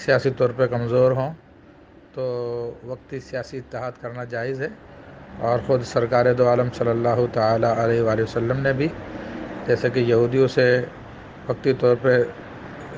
سیاسی طور پہ کمزور ہوں تو وقتی سیاسی اتحاد کرنا جائز ہے اور خود سرکار دو عالم صلی اللہ تعالیٰ علیہ وآلہ وسلم نے بھی جیسے کہ یہودیوں سے وقتی طور پہ